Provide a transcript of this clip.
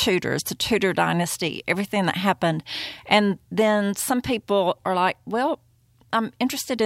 Tudors, the Tudor dynasty, everything that happened. And then some people are like, well, I'm interested